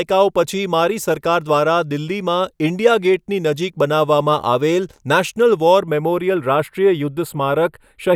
દાયકાઓ પછી મારી સરકાર દ્વારા દિલ્હીમાં ઇન્ડિયા ગેટની નજીક બનાવવામાં આવેલ નેશનલ વોર મેમોરીયલ રાષ્ટ્રીય યુદ્ધ સ્મારક